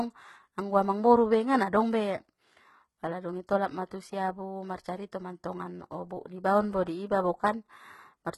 dong anggo amangboru be ngana dong be pala dungi tolap ma tu siabu marcarito ma ntongan o bouk niba on bo di iba bo kan